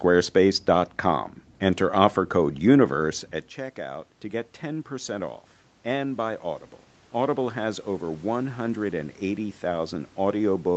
squarespace.com. Enter offer code UNIVERSE at checkout to get 10% off, and by Audible. Audible has over 180,000 audiobooks